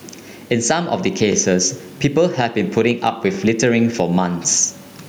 in some of the cases people have been putting up with littering for months